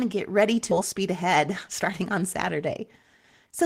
get ready to full speed ahead starting on Saturday. So,